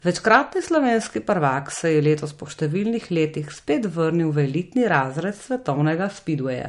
Večkratni slovenski prvak se je letos po številnih letih spet vrnil v elitni razred svetovnega spidveja.